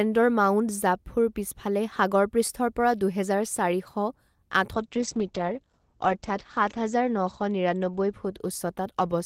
mount জাপফুৰ পিছফালে সাগৰ পৃষ্ঠৰ পৰা দুহেজাৰ চাৰি শ আঠত্ৰিছ মিটাৰ অৰ্থাৎ সাত হাজাৰ ন শ নিৰান্নব্বৈ ফুট উচ্চতাত